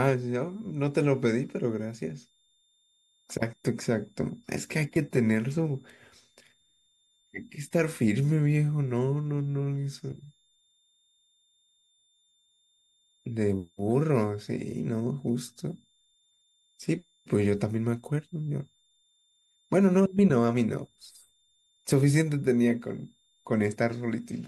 sí, yo no te lo pedí, pero gracias. Exacto, exacto. Es que hay que tener su... Hay que estar firme, viejo. No, no, no, eso. De burro, sí, no, justo. Sí, pues yo también me acuerdo, yo. Bueno, no, a mí no, a mí no. Suficiente tenía con, con estar solito y